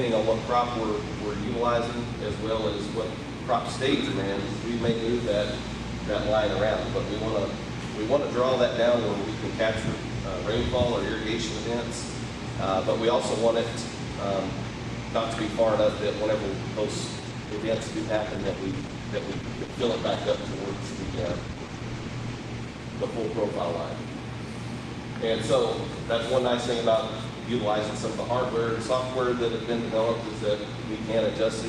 on what crop we're, we're utilizing as well as what crop stage we're in, we may move that, that line around. But we want to we want to draw that down where we can capture uh, rainfall or irrigation events. Uh, but we also want it um, not to be far enough that whenever those events do happen that we that we can fill it back up towards the uh, the full profile line. And so that's one nice thing about utilizing some of the hardware and software that have been developed is that we can adjust